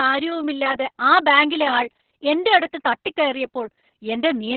കാര്യവും ഇല്ലാതെ ആ ബാങ്കിലെ ആൾ എൻ്റെ അടുത്ത് തട്ടിക്കയറിയപ്പോൾ എൻ്റെ